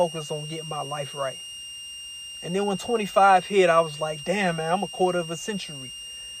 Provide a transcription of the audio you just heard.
focus on getting my life right. And then when 25 hit, I was like, damn, man, I'm a quarter of a century.